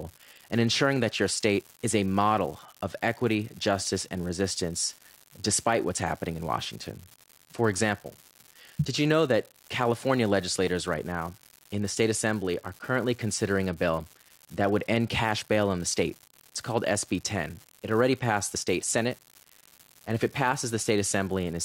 and ensuring that your state is a model of equity, justice, and resistance despite what's happening in Washington. For example, did you know that California legislators right now in the state assembly are currently considering a bill that would end cash bail in the state. It's called SB 10. It already passed the state Senate. And if it passes the state assembly and is